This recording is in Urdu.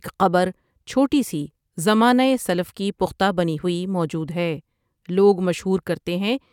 قبر چھوٹی سی زمانہ سلف کی پختہ بنی ہوئی موجود ہے لوگ مشہور کرتے ہیں